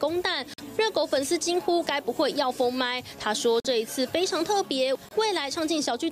公蛋，热狗粉丝惊呼该不会要封麦？他说这一次非常特别，未来唱进小巨